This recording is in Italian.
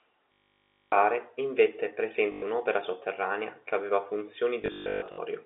particolare, in vetta è presente un'opera sotterranea che aveva funzioni di osservatorio.